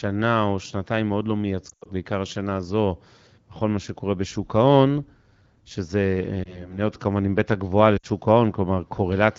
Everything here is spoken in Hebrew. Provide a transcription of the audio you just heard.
לשנה או שנתיים מאוד לא מייצגות, בעיקר השנה הזו, בכל מה שקורה בשוק ההון, שזה אה, מניות כמובן עם בטא גבוהה לשוק ההון, כלומר קורלציה